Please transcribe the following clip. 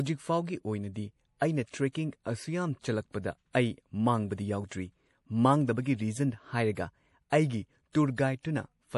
ꯍꯧꯖꯤꯛꯐꯥꯎꯒꯤ ꯑꯣꯏꯅꯗꯤ ꯑꯩꯅ ꯇ꯭ꯔꯦꯀꯤꯡ ꯑꯁꯨꯌꯥꯝ ꯆꯠꯂꯛꯄꯗ ꯑꯩ ꯃꯥꯡꯕꯗꯤ ꯌꯥꯎꯗ꯭ꯔꯤ꯫ ꯃꯥꯡꯗꯕꯒꯤ ꯔꯤꯖꯟ ꯍꯥꯏꯔꯒ ꯑꯩꯒꯤ ꯇꯨꯔ ꯒꯥꯏꯗꯇꯨꯅ